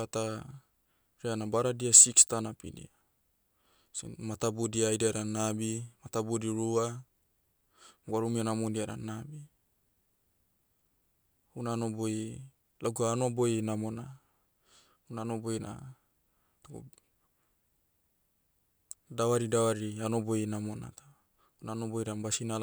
Ialata, reana badadia six ta napidi. S- matabudi haidia dan na abi, matabudi rua, gwarume namodia dan na abi. Una hanoboi, lauka hanoboi namona. Una hanoboi na, davari davari hanoboi namona ta. Na hanoboi dan basina